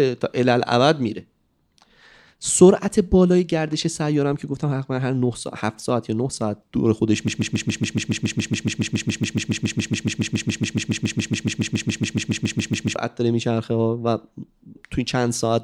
تا الالعبد میره سرعت بالای گردش سیارم که گفتم حتما هر 9 ساعت 7 ساعت یا 9 ساعت دور خودش سرعت داره میچرخه و توی چند ساعت